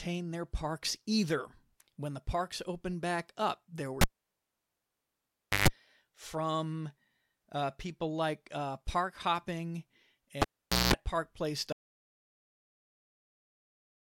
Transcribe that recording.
their parks either. When the parks opened back up, there were from uh, people like uh, Park Hopping ThatParkPlace.com